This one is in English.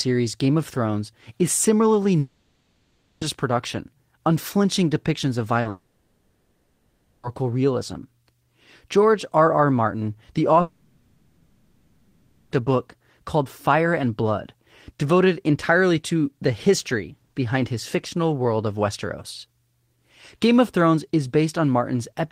series Game of Thrones is similarly production, unflinching depictions of violence, historical realism. George R. R. Martin, the author book called Fire and Blood, devoted entirely to the history behind his fictional world of Westeros. Game of Thrones is based on Martin's epic